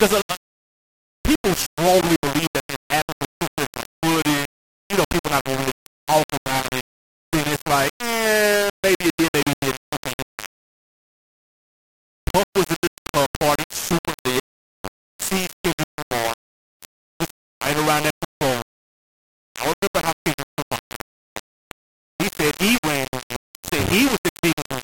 because uh, uh, people strongly believe that this happened, but since there's no footage, you know, people not gonna really just talk about it. Then it's like, eh, maybe it did, maybe it didn't. Okay, this happened. Puff was in the club party, super lit. Mm-hmm. Sees Kendrick Lamar. Okay, this was right around that control verse. And y'all remember how Kendrick took off on that control verse? He said he ran New York. He okay. Said he was the king of New